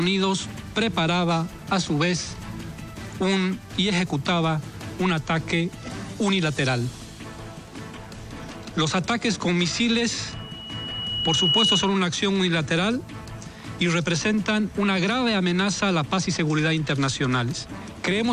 Unidos preparaba a su vez un, y ejecutaba un ataque unilateral. Los ataques con misiles, por supuesto, son una acción unilateral y representan una grave amenaza a la paz y seguridad internacionales. Creemos